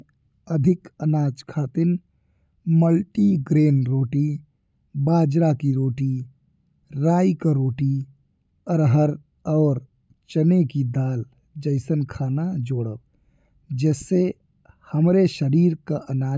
अधिक अनाज खातिर मल्टी ग्रेन रोटी, बाजरा की रोटी, राई का रोटी, अरहर और चने की दाल जइसन खाना जोड़ब। जी से हमरे शरीर का अनाज